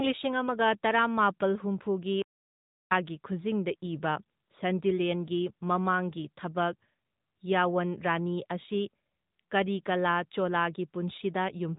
ꯂꯤꯁꯤꯡ ꯑꯃꯒ ꯇꯔꯥꯃꯥꯄꯜ ꯍꯨꯝꯐꯨꯒꯤ ꯇꯔꯥꯒꯤ ꯈꯨꯖꯤꯡꯗ ꯏꯕ, ꯁꯟꯗꯤꯂ꯭ꯌꯟꯒꯤ ꯃꯃꯥꯡꯒꯤ ꯊꯕꯛ, ꯌꯥꯋꯟ ꯔꯥꯅꯤ ꯑꯁꯤ ꯀꯔꯤꯀꯥꯂꯥ ꯆꯣꯂꯥꯒꯤ ꯄꯨꯟꯁꯤꯗ ꯌꯨꯝꯐꯝ